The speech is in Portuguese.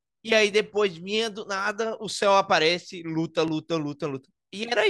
E aí depois vinha do nada, o céu aparece, luta, luta, luta, luta. E era